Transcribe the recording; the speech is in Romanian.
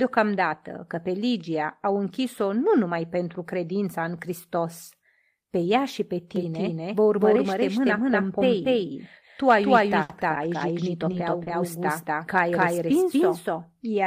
deocamdată că pe Ligia au închis-o nu numai pentru credința în Hristos. Pe ea și pe tine vă urmărește mâna Pompeii. Tu ai uitat că ai jignit-o pe Augusta, că ai respins-o? Iar ea